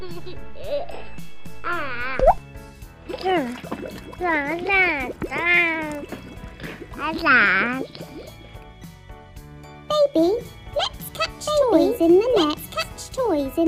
let's catch toys in the net.